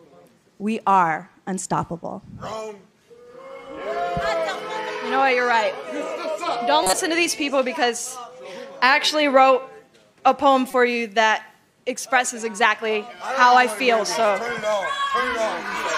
we are unstoppable. No, you're right. Don't listen to these people because I actually wrote a poem for you that expresses exactly how I feel. So.